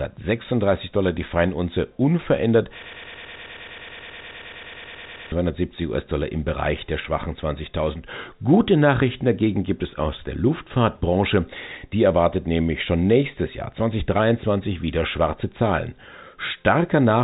1836 Dollar die Feinunze unverändert, 20.270 US-Dollar im Bereich der schwachen 20.000. Gute Nachrichten dagegen gibt es aus der Luftfahrtbranche, die erwartet nämlich schon nächstes Jahr 2023 wieder schwarze Zahlen. Starker